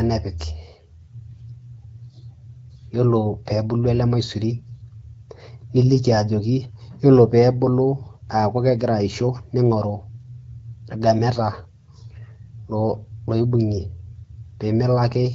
enapik .Yiolo pee ebulu ele maisuri niliki ajoki yiolo pee ebulu aaku kegira aisho neingoru irgameta oibungie pee melo ake